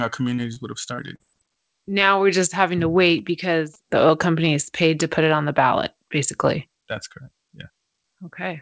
our communities would have started. Now we're just having to wait because the oil company is paid to put it on the ballot, basically. That's correct. Yeah. Okay.